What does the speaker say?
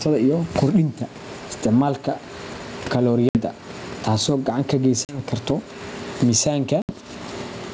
cuntada iyo kordhinta isticmaalka kalooriyada, taasoo gacan ka geysan karta miisaanka